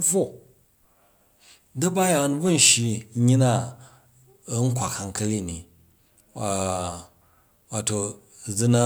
bnvwo, daba yaan bvu n shyi nyyi tna bvu nkwak hankali ni, wato zu